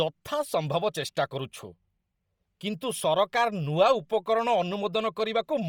ଯଥାସମ୍ଭବ ଚେଷ୍ଟା କରୁଛୁ, କିନ୍ତୁ ସରକାର ନୂଆ ଉପକରଣ ଅନୁମୋଦନ କରିବାକୁ